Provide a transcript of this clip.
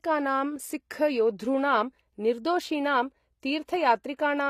अनेकानां सिक्ख् योद्धॄणां, निर्दोषिणां तीर्थयात्रिकाणां